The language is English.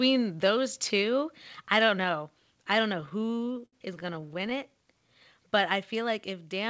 between those two, I don't know. I don't know who is gonna win it, but I feel like if Damn